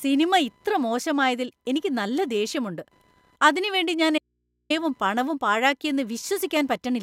Cinema ഇത്ര മോശമായതിൽ എനിക്ക് നല്ല ദേഷ്യമുണ്ട്. അതിനു വേണ്ടി ഞാൻ സമയവും പണവും പാഴാക്കിയെന്നു വിശ്വസിക്കാൻ പറ്റണില്ല.